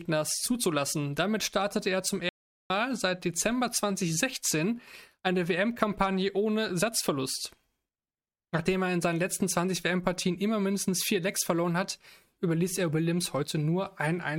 Gegners zuzulassen. Damit startete er zum Mal seit Dezember 2016 eine WM-Kampagne ohne Satzverlust. Nachdem er in seinen letzten 20 WM-Partien immer mindestens vier Lecks verloren hat, überließ er Williams heute nur ein